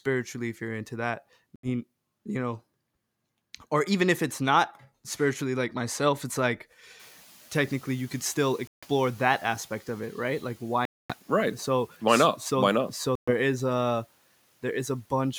spiritually, if you're into that. I mean, you know, or even if it's not spiritually, like myself, it's like technically you could still explore that aspect of it, right? Like, why Right. So why not? So why not? So there is a there is a bunch